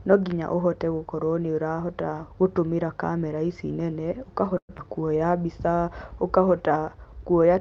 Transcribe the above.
No nginya ũhote gũkorwo nĩ ũrahota gũtũmĩra kamera ici nene, ũkahota kuoya mbica kana ũkahota kuoya